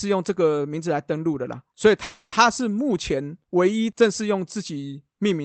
是用这个名字来登录的啦。所以他是目前唯一正式用自己命名